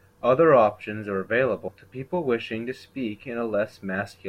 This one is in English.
Other options are available to people wishing to speak in a less masculine